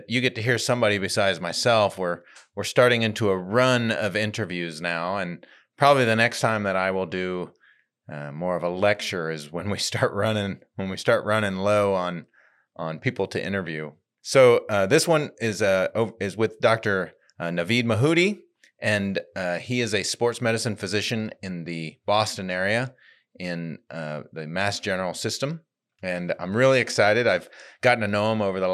you get to hear somebody besides myself. We're we're starting into a run of interviews now, and probably the next time that I will do uh, more of a lecture is when we start running when we start running low on on people to interview. So uh, this one is uh, is with Dr. Uh, Naveed Mahoudi and uh, he is a sports medicine physician in the Boston area in uh, the Mass General system. And I'm really excited. I've gotten to know him over the